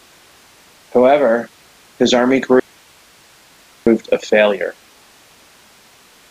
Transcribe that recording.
However, his army career proved a failure.